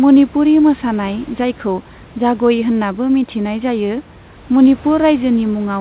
मनिपुरि मोसानाय, जायखौ जाग'ई होननाबो मिथिनाय जायो, मनिपुर रायजोनि मुङाव